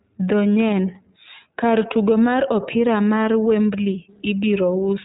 dho NYEN: Kar tugo mar opira mar Wembley ibiro uso